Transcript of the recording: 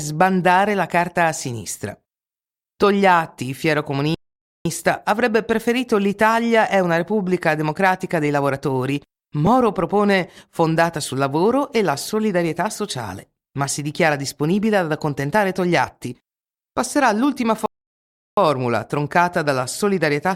sbandare la carta a sinistra. Togliatti, fiero comunista, avrebbe preferito l'Italia è una repubblica democratica dei lavoratori. Moro propone fondata sul lavoro e la solidarietà sociale, ma si dichiara disponibile ad accontentare Togliatti. Passerà all'ultima formula, troncata dalla solidarietà